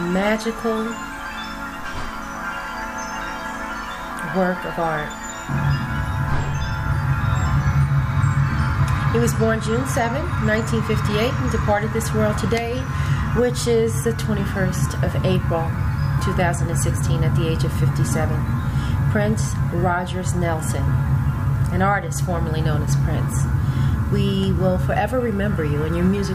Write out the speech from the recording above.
magical work of art. He was born June 7, 1958, and departed this world today, which is the 21st of April, 2016, at the age of 57. Prince Rogers Nelson, an artist formerly known as Prince. We will forever remember you, and your music